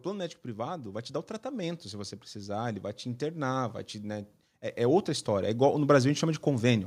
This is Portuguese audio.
plano médico privado vai te dar o tratamento se você precisar, ele vai te internar, vai te. Né? É, é, outra história. É igual no Brasil a gente chama de convênio.